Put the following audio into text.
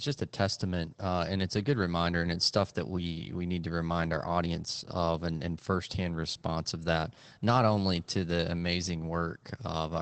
just a testament, uh, and it's a good reminder, and it's stuff that we we need to remind our audience of, and and firsthand response of that, not only to the amazing work of